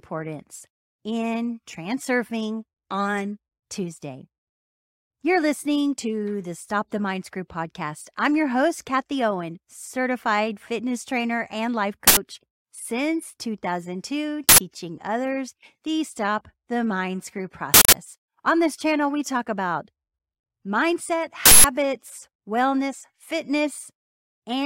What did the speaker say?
importance in Transurfing on Tuesday. You're listening to the Stop the Mind Screw podcast. I'm your host, Kathie Owen, certified fitness trainer and life coach since 2002, teaching others the Stop the Mind Screw process. On this channel, we talk about mindset, habits, wellness, fitness,